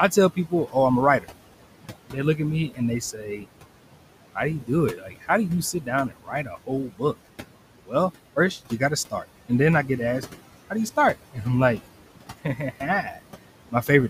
I tell people, oh, I'm a writer. They look at me and they say, how do you do it? Like, how do you sit down and write a whole book? Well, first, you got to start. And then I get asked, how do you start? And I'm like, my favorite